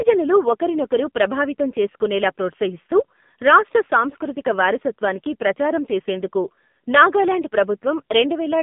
గిరిజనులు ఒకరినొకరు ప్రభావితం చేసుకొనేలా ప్రోత్సహిస్తూ, రాష్ట సాంస్కృతిక వారసత్వానికి ప్రచారం చేసేందుకు, నాగాలాండ్ ప్రభుత్వం రెండువేల